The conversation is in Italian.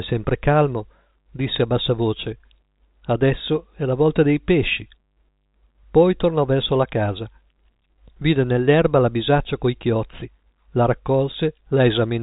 sempre calmo disse a bassa voce adesso è la volta dei pesci poi tornò verso la casa vide nell'erba la bisaccia coi chiozzi la raccolse la esaminò